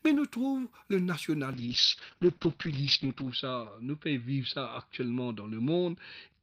mais nous trouvons le nationalisme, le populisme, nous trouvons ça, nous fait vivre ça actuellement dans le monde,